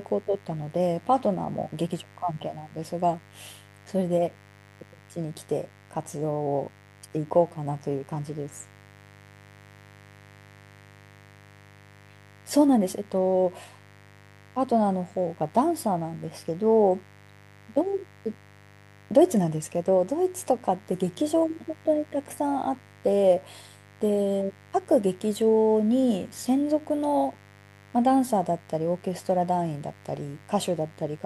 約を取ったので、パートナーも劇場関係なんですが、それで、こっちに来て活動をしていこうかなという感じです。そうなんです。えっと、パートナーの方がダンサーなんですけど、どうドイツなんですけど、ドイツとかって劇場が本当にたくさんあって、で、各劇場に専属の、まあ、ダンサーだったり、オーケストラ団員だったり、歌手だったり